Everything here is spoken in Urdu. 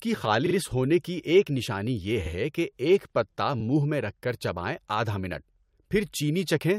کی خالص ہونے کی ایک نشانی یہ ہے کہ ایک پتہ منہ میں رکھ کر چبائیں آدھ منٹ، پھر چینی چکھیں